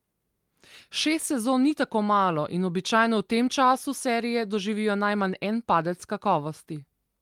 Šest sezon ni tako malo in običajno v tem času serije doživijo najmanj en padec kakovosti.